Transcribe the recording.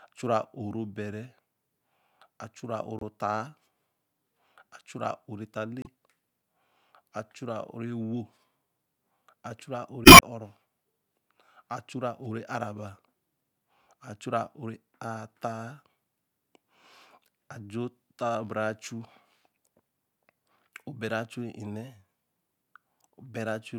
Chuu ā-ō rēe bere a Chuu ā-ō rēe ttāa a Chuu ā-ō ree ttāa leē a Chuu ā-ō rēe Ō-wo a Chuu ā-ō Ō-ro a Chuu ā-ō rēe āa ra ba a Chuu ā-ō rēe āa ttāa a ju Ō bere ā-chuu bere a-Chuu-rēe nn̄e bere a-Chuu